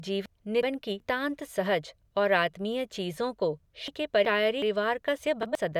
जीवन की, नितान्त सहज, और आत्मीय चीज़ों को, शायरी के परिवार का सदस्य